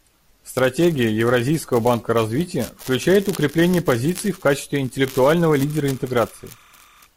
Стратегия Евразийского банка развития включает укрепление позиций в качестве интеллектуального лидера интеграции.